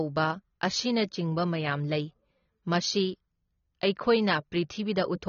ꯇꯧꯕ ꯑꯁꯤꯅꯆꯤꯡꯕ ꯃꯌꯥꯝ ꯂꯩ, ꯃꯁꯤ ꯑꯩꯈꯣꯏꯅ ꯄ꯭ꯔꯤꯊꯤꯕꯤꯗ